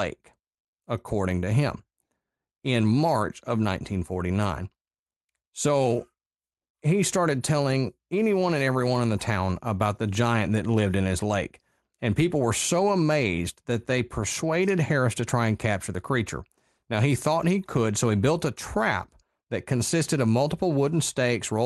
lake, according to him, in March of 1949. So he started telling anyone and everyone in the town about the giant that lived in his lake. And people were so amazed that they persuaded Harris to try and capture the creature. Now, he thought he could, so he built a trap that consisted of multiple wooden stakes, rolls